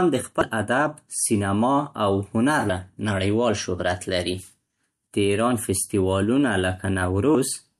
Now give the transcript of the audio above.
د خپل ادب، سینما او هنر نړیوال شهرت لري. د ایران فستیوالونه لکه نوروز